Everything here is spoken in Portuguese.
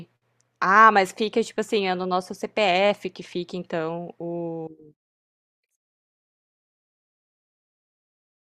Ah, mas fica, tipo assim, é no nosso CPF que fica, então, o.